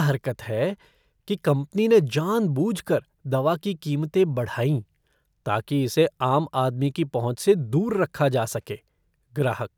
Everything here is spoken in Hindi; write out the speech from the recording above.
हरकत है कि कंपनी ने जानबूझकर दवा की कीमतें बढ़ाईं, ताकि इसे आम आदमी की पहुँच से दूर रखा जा सके। ग्राहक